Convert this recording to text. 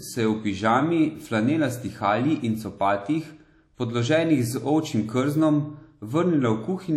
se je v pižami, flanelasti halji in copatih, podloženih z ovčjim krznom, vrnila v kuhinjo